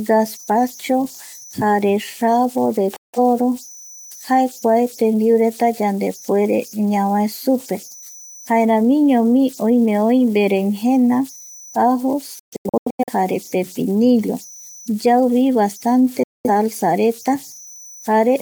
gaspacho jare rabo de toro, jae kua tembiureta yandepuere ñavae supe, jaeramiñovi oime oi verengena ajo cebolla, jare pepinillo, yauvi bastante salsareta jare